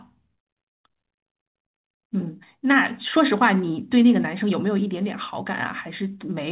嗯，那说实话，你对那个男生有没有一点点好感啊？还是没